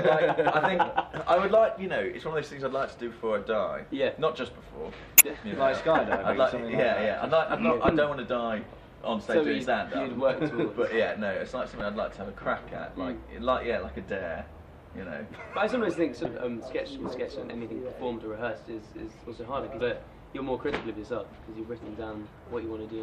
I think I would like, you know, it's one of those things I'd like to do before I die. Yeah. Not just before. Yeah. You know. Like skydiving. I'd like, yeah, like yeah. I'd like, I'd not, I don't want to die on stage so doing stand up. work but yeah, no, it's like something I'd like to have a crack at, mm. like, mm. like yeah, like a dare. You know. But I sometimes think sort of um, sketch sketch and anything performed or rehearsed is, is also harder because to you're more critical of yourself because you've written down what you want to do